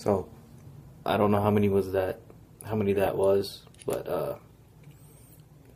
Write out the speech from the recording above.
So, I don't know how many was that, how many that was, but uh,